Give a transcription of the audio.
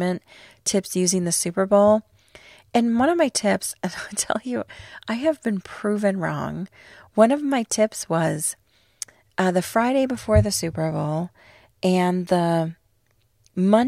tips using the Super Bowl. And one of my tips, and I'll tell you, I have been proven wrong. One of my tips was uh, the Friday before the Super Bowl and the Monday